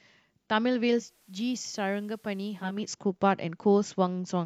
Thamizhavel G Sarangapani Hamid Supaat and Koh Guan Song